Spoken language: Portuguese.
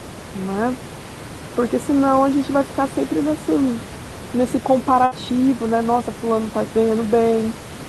né? Porque senão a gente vai ficar sempre nessa, nesse comparativo, né? Nossa, fulano tá ganhando bem,